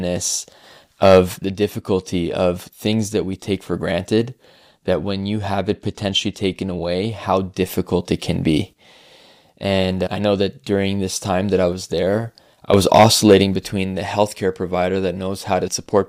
of the difficulty of things that we take for granted that when you have it potentially taken away, how difficult it can be. And I know that during this time that I was there, I was oscillating between the healthcare provider that knows how to support